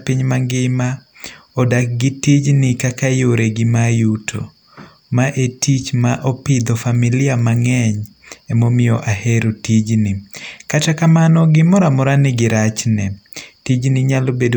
piny mangima odak gi tijni kaka yore gi mag yuto mae e tich ma opitho familia mange'ny e ma omiyo ahero tijni, katakamano gimoro amora nigi rachne tijni inyalo bedo